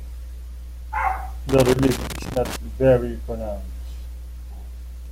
The relief is not very pronounced.